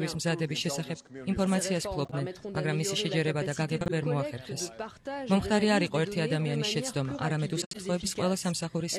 მზადების შესახებ ინფორმაციას ფლობდნენ, მაგრამ მისი შეჯერება და გაგება ვერ მოახერხეს. მომხდარი არ იყო ერთი ადამიანის შეცდომა, არამედ უსაფრთხოების ყველა სამსახურის